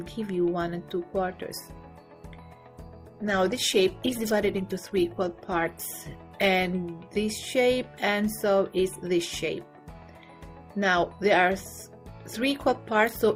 give you 1 and 2 quarters. Now this shape is divided into 3 equal parts and this shape and so is this shape. Now there are three equal parts so